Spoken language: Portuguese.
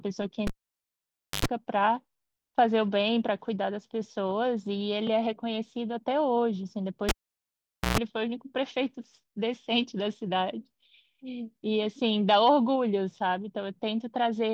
pessoa que para fazer o bem, para cuidar das pessoas, e ele é reconhecido até hoje, assim, depois ele foi o único prefeito decente da cidade. E assim, dá orgulho, sabe? Então eu tento trazer